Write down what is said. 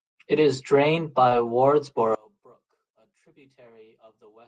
It is drained by Wardsboro Brook, a tributary of the West